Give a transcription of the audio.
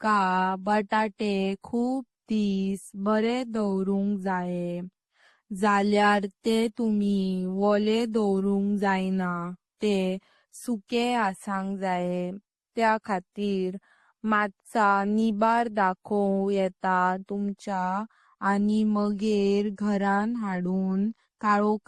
बताते खूप दिस बरे दोवरुंग जायें जाल्यार ते तुंमि वळे दोवरुंग जाइना, ते सुके असांग जायें तया खातीर मट्शा निबार दाखोव येता तुमच्या, आनी मगेऱ घरांत हडून कालोखां